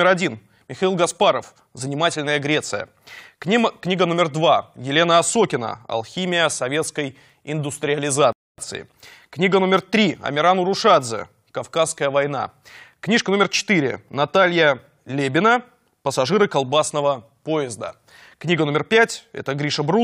один. Михаил Гаспаров «Занимательная Греция». Книма, книга номер два. Елена Осокина «Алхимия советской индустриализации». Книга номер три. Амиран Урушадзе «Кавказская война». Книжка номер четыре. Наталья Лебина «Пассажиры колбасного поезда». Книга номер пять – это Гриша